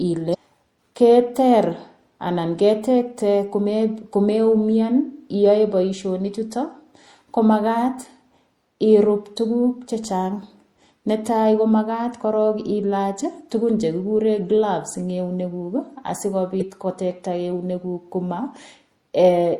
ile keter anan ketekte komeumian iyoe boishonik chuto ko makat irup tukuk chechang' netai komakat korok ilach tukun chekikure gloves eng' eunekuk asikobit kotekta eunekuk komaiumionso